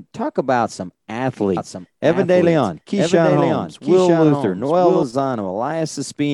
talk about some athletes. Evan De Leon, Keyshawn Holmes, Will Luther, Noel Lozano, Elias Espino,